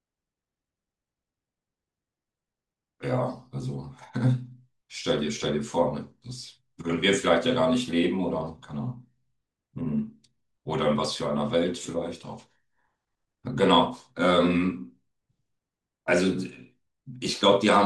Ja, also stell dir, stell dir vor, ne? Das würden wir vielleicht ja gar nicht leben oder keine Ahnung. Hm. Oder in was für einer Welt vielleicht auch. Genau. Ähm, also ich glaube, die haben